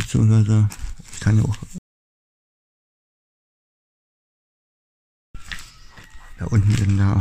beziehungsweise ich kann ja auch Ja, unten in der,